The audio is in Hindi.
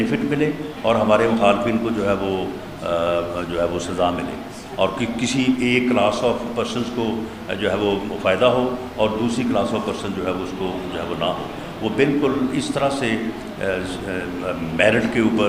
बेनिफिट मिले और हमारे मुखालफिन को जो है वो जो है वो सज़ा मिले और कि किसी एक क्लास ऑफ पर्सन को जो है वो फ़ायदा हो और दूसरी क्लास ऑफ पर्सन जो है वो उसको जो है वो ना हो वो बिल्कुल इस तरह से मेरिट के ऊपर